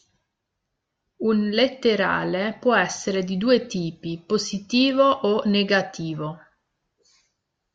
Un letterale può essere di due tipi: positivo o negativo.